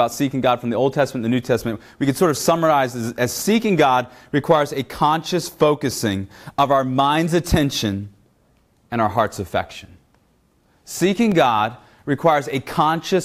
about seeking God from the Old Testament and the New Testament, we could sort of summarize as, as seeking God requires a conscious focusing of our mind's attention and our heart's affection. Seeking God requires a conscious